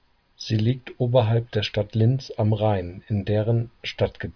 Sie liegt oberhalb der Stadt Linz am Rhein in deren Stadtgebiet.